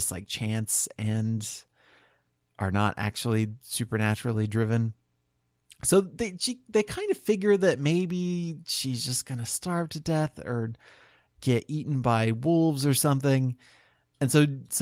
like chance and are not actually supernaturally driven. So they she, they kind of figure that maybe she's just gonna starve to death or get eaten by wolves or something. And so